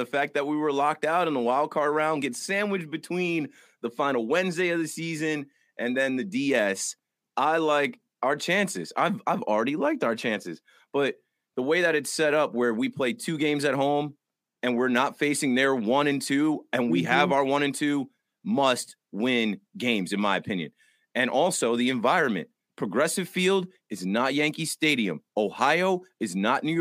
the fact that we were locked out in the wild card round gets sandwiched between the final Wednesday of the season and then the DS. I like our chances. I've I've already liked our chances, but the way that it's set up, where we play two games at home and we're not facing their one and two, and we mm-hmm. have our one and two must win games, in my opinion and also the environment. Progressive Field is not Yankee Stadium. Ohio is not New